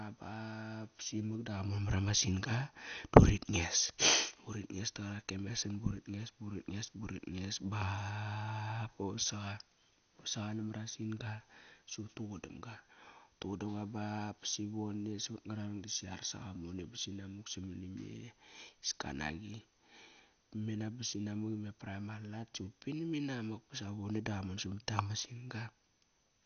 ba ba simak da qamon mar ama sin-ga, duri nges, uri nges taqak e mesan burit nges, burit nges burit nges ba ba vasa qa, vasaqa namar a sin-ga si utuqadamga. Utuqudam ga bap basi vone savat ngararang dasi arsaqa mone ba sina muk samani me iska naqi Mena ba sinamuk i me praem alat siut pinam inamak ba savav vone da qamon samat tak ama sin-ga